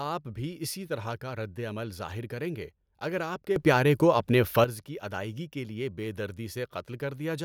آپ بھی اسی طرح کا ردعمل ظاہر کریں گے اگر آپ کے پیارے کو اپنے فرض کی ادائیگی کے لیے بے دردی سے قتل کر دیا